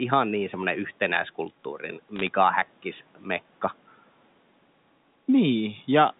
ihan niin semmoinen yhtenäiskulttuurin Mika Häkkis mekka. Niin, ja,